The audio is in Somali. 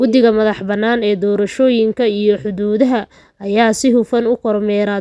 Guddiga madaxa banaan ee doorashooyinka iyo xuduudaha ayaa si hufan u kormeera